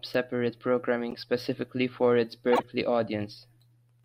separate programming specifically for its Berkeley audience.